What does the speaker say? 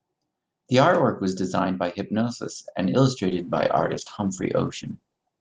The artwork was designed by Hipgnosis and illustrated by artist Humphrey Ocean.